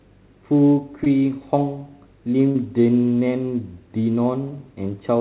Foo Kwee Horng Lim Denan Denon and Chow